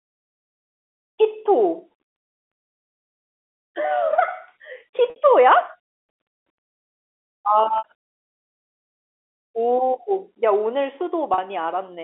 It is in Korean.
키토. 키토야? 아, 오. 야 오늘 수도 많이 알았네.